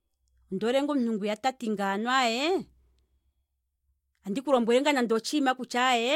ondoole ngaa omuntu ngwiya tati ngaano, aaye, andi ku lombwele ngaa nande otshiima kutya